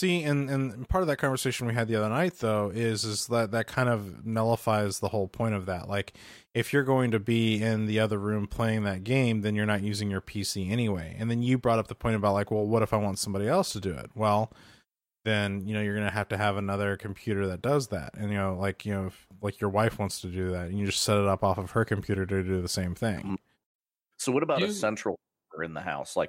see and and part of that conversation we had the other night though is is that that kind of nullifies the whole point of that. Like if you're going to be in the other room playing that game, then you're not using your PC anyway. And then you brought up the point about like, well, what if I want somebody else to do it? Well, then you know you're gonna have to have another computer that does that and you know like you know if, like your wife wants to do that and you just set it up off of her computer to do the same thing mm-hmm. so what about a central in the house like